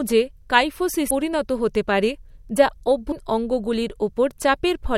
কুঁজে, কাইফোসিসে পরিণত হতে পারে, যা অভ্যন্তরীণ অঙ্গগুলির ওপর চাপের ফলে